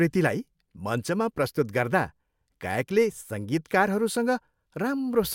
कृतिलाई मञ्चमा प्रस्तुत गर्दा गायकले सङ्गीतकारहरूसँग राम्रो